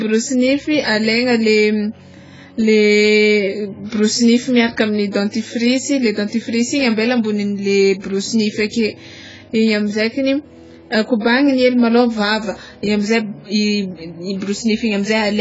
hiborosy nify alaigna le le borosy nify maraka amy dentifrisy le dentifrisy igny ambela amboninle borosy nify ake, igny amizay kny kobaniny hely malôha vava, igny amizay i i borosy nify igny amizay